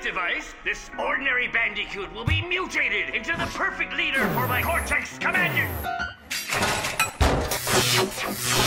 device, this ordinary bandicoot will be mutated into the perfect leader for my Cortex Commander!